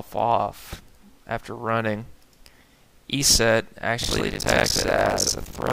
off after running. ESET actually detects it as a threat